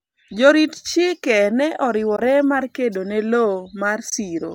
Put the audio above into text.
jorit chike ne oriwore mar kedo ne lowo mar siro